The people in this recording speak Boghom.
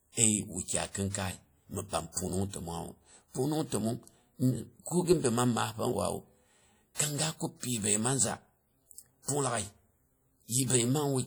əəi wukyai kinkai mi bam pungnung təmongngawu, pungnung təmong ko ginn dəm maa maas panggwam kang ga kab pi yibəi man za, punglag'ai, yibəiman